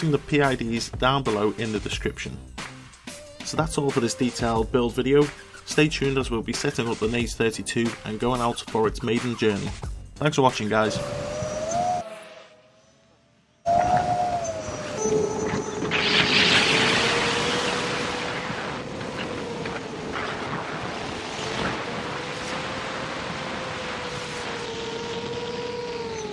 the PIDs down below in the description. So that's all for this detailed build video. Stay tuned as we'll be setting up the Naze 32 and going out for its maiden journey. Thanks for watching guys.